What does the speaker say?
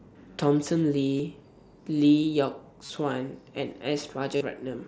Thomson Lee Lee Yock Suan and S Rajaratnam